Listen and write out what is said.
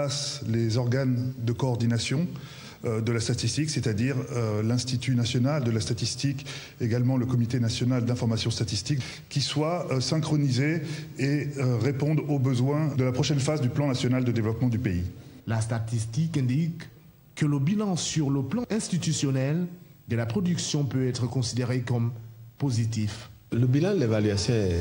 place les organes de coordination euh, de la statistique, c'est-à-dire euh, l'Institut national de la statistique, également le Comité national d'information statistique, qui soient synchronisés et répondent aux besoins de la prochaine phase du plan national de développement du pays. La statistique indique que le bilan sur le plan institutionnel de la production peut être considéré comme positif. Le bilan de l'évaluation